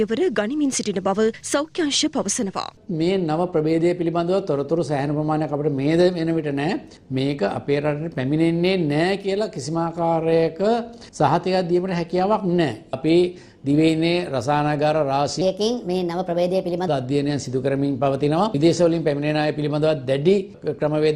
පියවර ගනිමින් සිටින බව සෞඛ්‍යංශ පවසනවා. මේ නව ප්‍රබේදය පිළිබඳව තොරතුරු සෑහන ප්‍රමාණයක් අපට මේද වෙන විට නෑ මේක අපේ රටට පැමිණෙන්නේ නෑ කියලා කිසිමාකාරයක සහතිකයක් දීමට හැකියාවක් නෑ. අපි දිවයිනේ රසානාගාර රාශියකින් මේ නව ප්‍රවේදය පිළිබඳ අධ්‍යයනයන් සිදු කරමින් පවතිනවා. විදේශවලින් පැමිණෙන අය පිළිබඳව දැඩි ක්‍රමවේදයක්